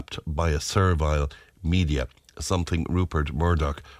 by a servile media. Something Rupert Murdoch